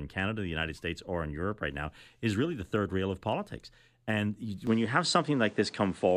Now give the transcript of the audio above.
in Canada, the United States, or in Europe right now, is really the third rail of politics. And you, when you have something like this come forward,